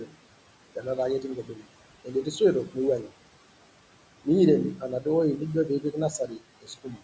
tenetaa ketii inkoben inewei, tenetii isoito, niwang'ie, nekirem enaduo weji nijo pekipik nursery esukuma.